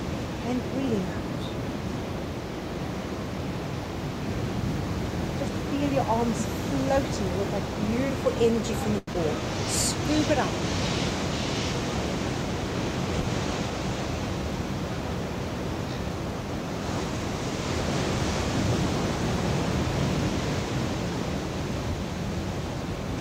and breathing out. Just feel your arms floating with that beautiful energy from the ball. Scoop it up.